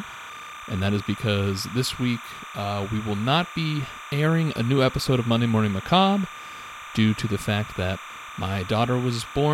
and that is because this week uh, we will not be airing a new episode of Monday Morning Macabre due to the fact that my daughter was born